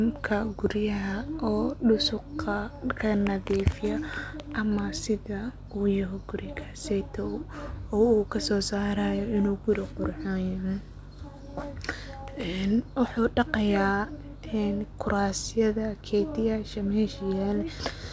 nimanka guuriyaha diso oo dusoqa kaa nadafiyo ama sidaa oo yayoh guurikasiydo oo ka sosarayohn inuu guuri quruxhon yaho. san wuxuu wuxu daqaya guurasyada katiyasha. masha yalan